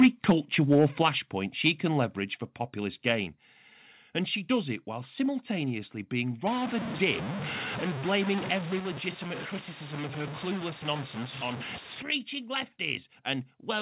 culture war flashpoint she can leverage for populist gain. And she does it while simultaneously being rather dim and blaming every legitimate criticism of her clueless nonsense on screeching lefties and woke